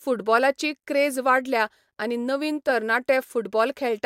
फुटबॉलाची क्रेज वाडल्या आनी नवीन तरणाटे फुटबॉल खेळटात.